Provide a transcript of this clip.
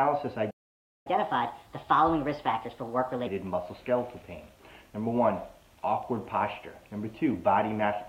analysis identified the following risk factors for work-related musculoskeletal pain. Number one, awkward posture. Number two, body mass